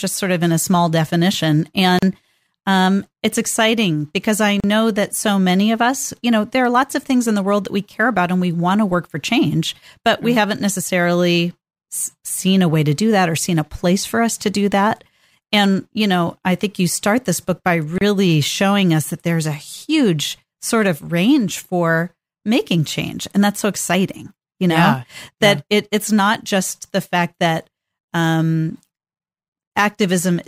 just sort of in a small definition. And um, it's exciting because I know that so many of us, you know, there are lots of things in the world that we care about and we want to work for change, but we haven't necessarily seen a way to do that or seen a place for us to do that. And, you know, I think you start this book by really showing us that there's a huge sort of range for making change. And that's so exciting, you know, yeah, that yeah. It, it's not just the fact that um, activism